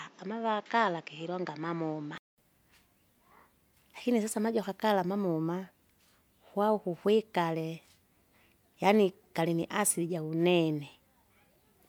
amavakala kihilonga amamoma, lakini sasa amajoka kala mamoma! kwauko ukwikale, yaani kalini asili jaunene,